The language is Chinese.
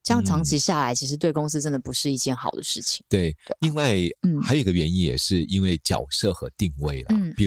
这样长期下来，其实对公司真的不是一件好的事情。对，另外，嗯，还有一个原因也是因为角色和定位了。比如